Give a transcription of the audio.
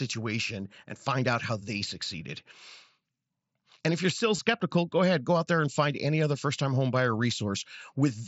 situation and find out how they succeeded. And if you're still skeptical, go ahead, go out there and find any other first time homebuyer resource with